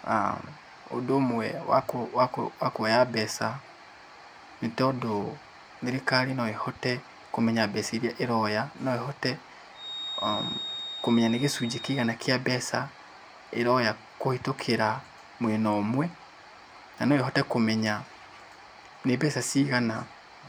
ũndũ ũmwe wa kuoya mbeca nĩ tondũ thirikari no ĩhote kũmenya mbeca irĩa ĩroya, no ĩhote kũmenya nĩ gĩcunjĩ kĩigana kĩa mbeca ĩroya kũhĩtũkĩra mwena ũmwe. Na no ĩhote kũmenya nĩ mbeca cigana